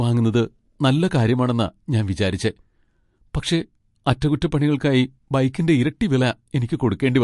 വാങ്ങുന്നത് നല്ല കാര്യമാണെന്നാ ഞാൻ വിചാരിച്ചെ , പക്ഷേ അറ്റകുറ്റപ്പണികൾക്കായി ബൈക്കിന്റെ ഇരട്ടി വില എനിക്ക് കൊടുക്കേണ്ടി